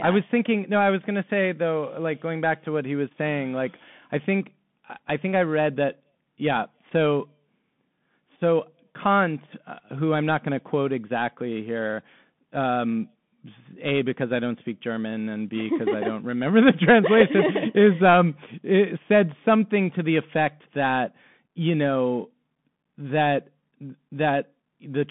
I was thinking. No, I was gonna say though, like going back to what he was saying, like I think I think I read that. Yeah. So so Kant, uh, who I'm not going to quote exactly here, um, a because I don't speak German and b because I don't remember the translation, is um, said something to the effect that you know that that the